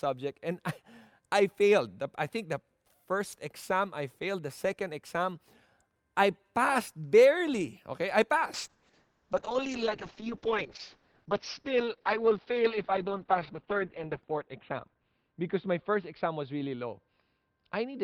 subject and I, I failed. The, I think the first exam I failed, the second exam I passed barely, okay? I passed but only like a few points. But still, I will fail if I don't pass the third and the fourth exam because my first exam was really low. I needed